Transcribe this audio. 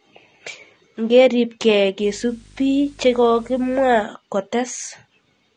Ngeribke kesubi chekokimwa, kotes.